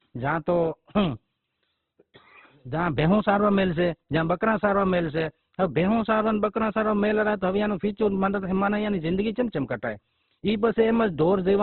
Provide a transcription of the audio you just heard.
جیکو جیوو حال سئے او تہوار مناوی پسے بابا رے نام رو جیکو بھی سئے پرساد وگیرا ویراوے بدہے بھائیاں ناں مندر میں ہاکلے پسے پرساد وگیرا ویراوے پسے جیکو بھی سئہ ساڑی توال بوال رو رواج